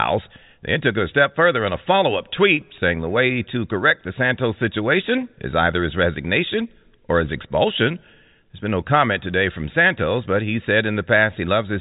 House, then took a step further in a follow up tweet saying the way to correct the Santos situation is either his resignation or his expulsion. There's been no comment today from Santos, but he said in the past he loves his